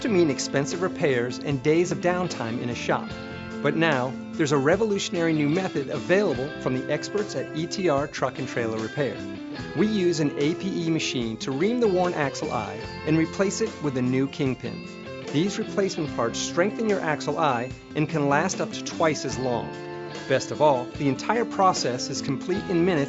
to mean expensive repairs and days of downtime in a shop. But now, there's a revolutionary new method available from the experts at ETR Truck and Trailer Repair. We use an APE machine to ream the worn axle eye and replace it with a new kingpin. These replacement parts strengthen your axle eye and can last up to twice as long, Best of all, the entire process is complete in minutes